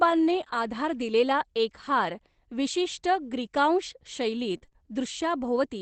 करूबांने आधार दिलेला एक हार विशिष्ट ग्रीकांश शैलीत दृष्याभोवती